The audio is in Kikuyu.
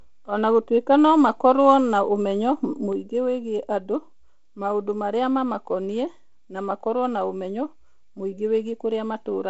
O na gũtuĩka no makorũo na ũmenyo mũingĩ wĩgiĩ andũ, maũndũ marĩa mamakoniĩ, na makorũo na ũmenyo mũingĩ wĩgiĩ kũrĩa matũũraga.